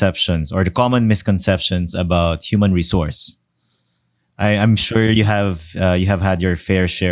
misconceptions or the common misconceptions about human resource? I, am sure you have uh, you have had your fair share